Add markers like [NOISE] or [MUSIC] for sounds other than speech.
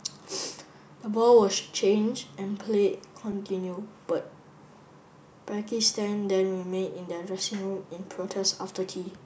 [UNINTELLIGIBLE] the ball was changed and play continue but Pakistan then remain in their dressing room in protest after tea